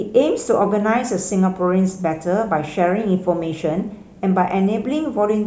it aims to organise Singaporeans better by sharing information and by enabling